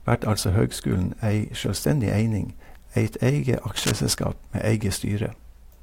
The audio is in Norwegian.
vert altså høgskulen ei sjølvstendig eining, eit eige aksjeselskap med eige styre.